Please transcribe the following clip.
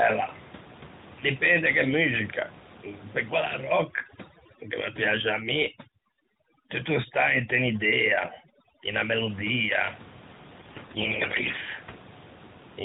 bella. Dipende che muxica; pe quella rock, che me piaxe à mi, tutto sta int'unn'idea, unna melodia, un riff,